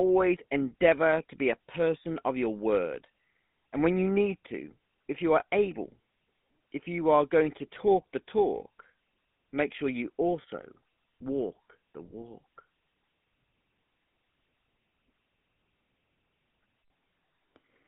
always endeavour to be a person of your word. And when you need to, if you are able, if you are going to talk the talk, make sure you also walk the walk.